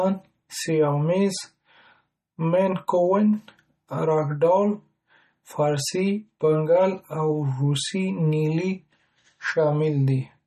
سیامیز، مین کوون، راګډول، فارسي، بنګال، او روسی نیلي شامل دي.